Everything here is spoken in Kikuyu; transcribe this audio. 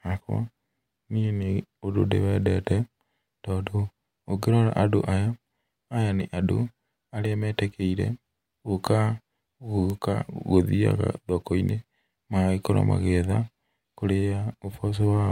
hakwa nĩ ũndũ ndĩwendete tondũ ũngĩrora andũ aya, aya nĩ andũ arĩa metĩkĩire gũka gũka gũthiaga thokoinĩ magagĩkorwo magĩetha kũrĩa ũboco wao